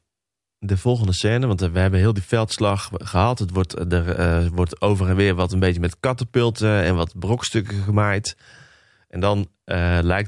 de volgende scène, want eh, we hebben heel die veldslag gehaald. Het wordt, eh, er eh, wordt over en weer wat een beetje met katapulten en wat brokstukken gemaaid. En dan lijkt